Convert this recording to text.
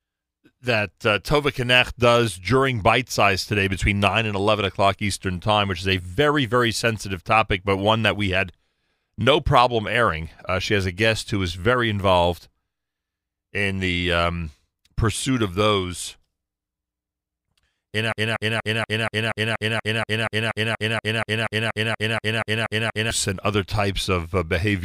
that uh, Tova Kinech does during Bite Size today between 9 and 11 o'clock Eastern Time, which is a very, very sensitive topic, but one that we had no problem airing. Uh, she has a guest who is very involved in the um, pursuit of those in our abuse and other types of uh, behavior